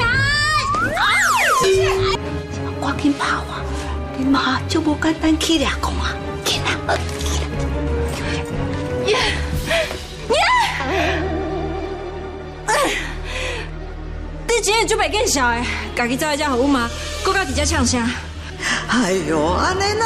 哎，什么光天化日，你妈就无简单气你公啊！你今日就袂见小的，自己找一家好妈，过到底只强生。哎呦，安尼